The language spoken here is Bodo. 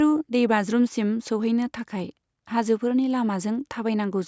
दैबाज्रुमसिम सौहैनो थाखाय हाजोफोरनि लामाजों थाबायनांगौ